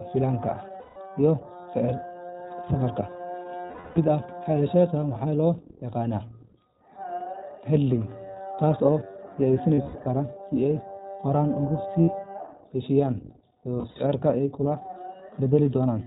filaanka ah ee sicirka sarrifka. mid ah xeeladahaas waa waxa loo yaqaan hedging taas oo ay adeegsan karaan si ay horay ugu sii heshiistaan sicirka ay ku kala beddeli doonaan